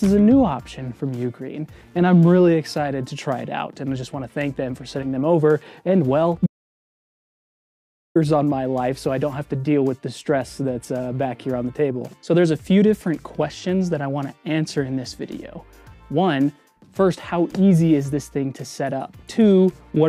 is a new option from Ugreen, and I'm really excited to try it out. And I just wanna thank them for sending them over and, well, years on my life so I don't have to deal with the stress that's uh, back here on the table. So there's a few different questions that I wanna answer in this video. One, First, how easy is this thing to set up? Two, what